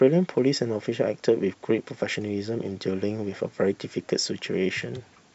Australian police and official acted with great professionalism in dealing with a very difficult situation